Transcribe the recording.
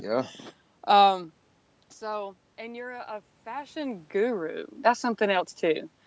yeah. Um. So, and you're a, a, fashion guru. That's something else too.